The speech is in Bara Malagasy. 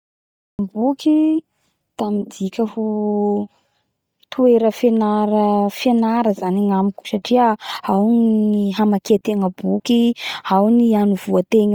fitehirazamboky da midika ho toera fenara fenara zany agnamiko satria ao ny hamakia tegna boky ao ny anovoategna